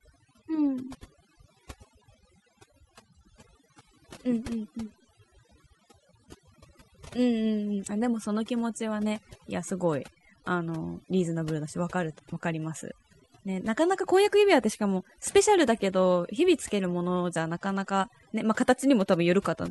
うんうん。うんうんうんうん。うんうんうん、あ、でもその気持ちはね、いや、すごい、あの、リーズナブルだし、わかる、わかります。ね、なかなか婚約指輪ってしかも、スペシャルだけど、日々つけるものじゃなかなか、ね、まあ、形にも多分よるかった